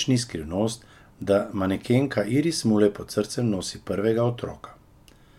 ni skrivnost, da manekenka Iris Mulej pod srcem nosi prvega otroka.